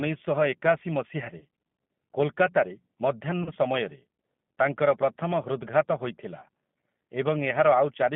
ଉଣେଇଶଶହ ଏକାଶି ମସିହାରେ, କୋଲକାତାରେ, ମଧ୍ୟାହ୍ନ ସମୟରେ, ତାଙ୍କର ପ୍ରଥମ ହୃଦଘାତ ହୋଇଥିଲା, ଏବଂ ଏହାର ଆଉ ଚାରି